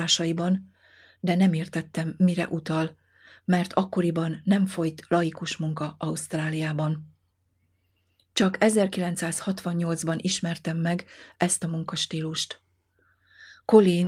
írásaiban, de nem értettem, mire utal, mert akkoriban nem folyt laikus munka Ausztráliában. Csak 1968-ban ismertem meg ezt a munkastílust. Colin